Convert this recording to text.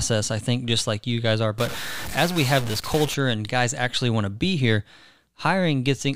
process i think just like you guys are but as we have this culture and guys actually want to be here hiring gets in,